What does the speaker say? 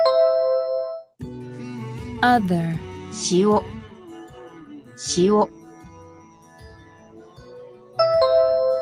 other 塩塩